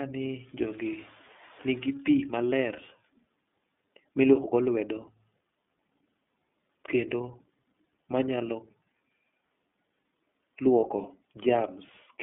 ni jogi nigi pi maler miluokogo lwedo. Kendo manyalo lwoko germs